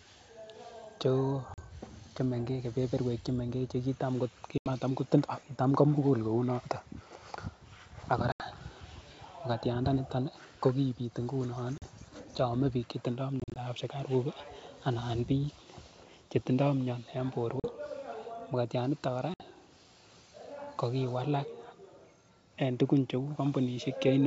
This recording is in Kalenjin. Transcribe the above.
che mengech kebeberwek chemengech chekitamgot kimatakotindoi tamgomukul kounoto. Ak kora makatiandonitoni kokibit ingunon cheome bik chetindoi miandop sukaruk anan bik chetindoi mia eng borwek makatianitok kora kokiwalak en tuguk cheu kampunisiek cheinemu